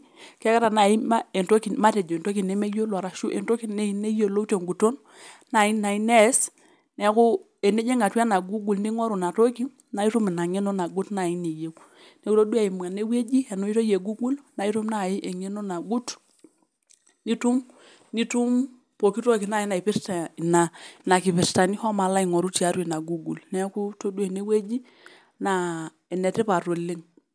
keata nai ma entoki matejo entoki nemeyiolo arashu entoki neeineyolo ten'guton nainayi neas neakuu enijing' atua ena  google ning'oru inatoki naaitum ina ng'eno nagut nai niyeu Neaku itoduaa eimu enewueji enooitoi e  google naitum nai eng'eno nagut nitum, nitum pooki toki nai naipirta ina kipirta nishomo alo aing'oru tiatua ina google. Neaku toduaa enewueji naa enetipat oleng'